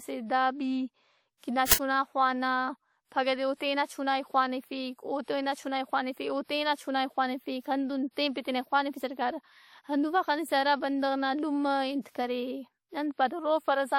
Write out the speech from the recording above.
اے دا بھی کہ داچنا خوانا پھگہ دےاو تینا چُنا ئے خوانِفک۔ او تینا چنا ئے خوانِفک، او تینا چنا ئے خوانفک۔ ہندن تین تو تینے خوانفسٹ کارہ۔ ہندن با خنسہ ہرا بندغ نا لمہ ئے انت کرے روفہ رزان